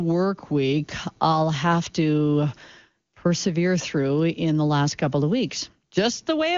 work week I'll have to persevere through in the last couple of weeks. Just the way